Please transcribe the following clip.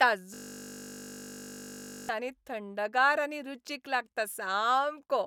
ताज्जो दिसांनी थंडगार आनी रुचीक लागता सामको.